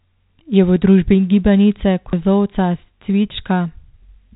Je v družbi gibanice, kozolca, cvička...